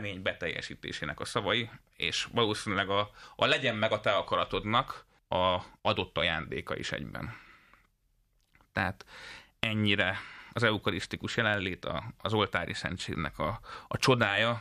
remény beteljesítésének a szavai, és valószínűleg a, a legyen meg a te akaratodnak a adott ajándéka is egyben. Tehát ennyire az eukarisztikus jelenlét, a, az oltári szentségnek a, a csodája,